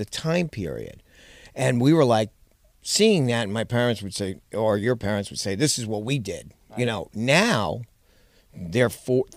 time period. And we were like, seeing that, my parents would say, or your parents would say, this is what we did. Right. You know, now they're 40,